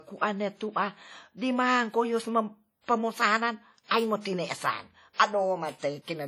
kekuan ne tu a dimangko yosmem pemosanan aiwotine san adoh mate kina